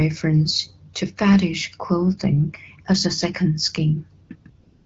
reference to fetish clothing as a "second skin".